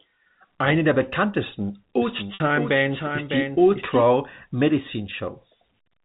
Eine der bekanntesten Old-Time-Bands ist die Old Crow Medicine Show.